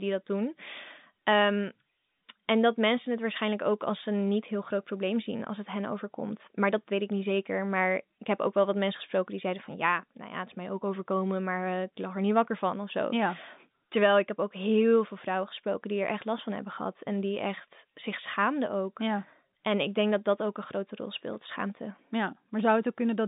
die dat doen. Um, en dat mensen het waarschijnlijk ook als een niet heel groot probleem zien als het hen overkomt. Maar dat weet ik niet zeker. Maar ik heb ook wel wat mensen gesproken die zeiden van ja, nou ja, het is mij ook overkomen, maar eh, ik lag er niet wakker van of zo. Ja. Terwijl ik heb ook heel veel vrouwen gesproken die er echt last van hebben gehad en die echt zich schaamden ook. Ja. En ik denk dat dat ook een grote rol speelt, schaamte. Ja, maar zou het ook kunnen dat